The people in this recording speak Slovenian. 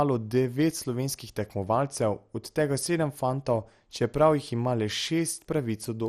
devet slovenskih tekmovalcev, od tega sedem fantov, čeprav jih ima le šest pravico do